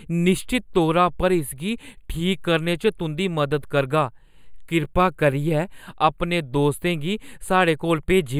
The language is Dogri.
निश्चत तौरा पर इसगी ठीक करने च तुंʼदी मदद करगा। कृपा करियै अपने दोस्तें गी साढ़े कोल भेजेओ।